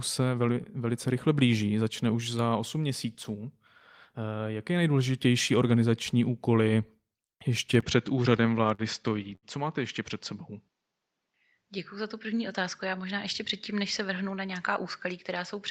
se veli, velice rychle blíží, začne už za 8 měsíců. Eh, jaké nejdůležitější organizační úkoly ještě před úřadem vlády stojí? Co máte ještě před sebou? Děkuji za tu první otázku. Já možná ještě předtím, než se vrhnu na nějaká úskalí, která jsou před náma,